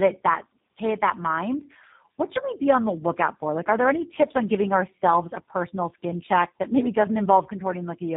it that, pay it that mind. What should we be on the lookout for? Like, are there any tips on giving ourselves a personal skin check that maybe doesn't involve contorting like a